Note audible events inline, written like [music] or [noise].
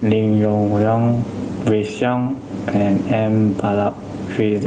Lim Yong Liang Grace [unintelligible] and M